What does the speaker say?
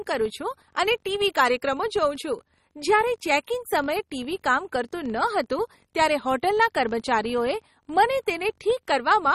કરું છું અને ટીવી કાર્યક્રમો જોઉં છું. જ્યારે ચેક ઇન સમયે ટીવી કામ કરતું ન હતું ત્યારે હોટલના કર્મચારીઓએ મને તેને ઠીક કરવામાં